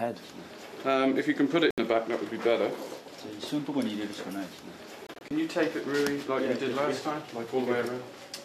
ahead. Um, if you can put it the back, that would be better. Can you tape it, Rui, like yeah, you did last time? Like all the way around?